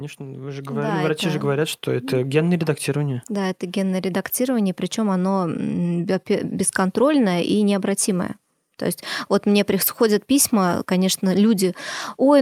конечно, вы же говорили, да, врачи это... же говорят, что это генное редактирование. Да, это генное редактирование, причем оно бесконтрольное и необратимое. То есть вот мне приходят письма, конечно, люди, ой,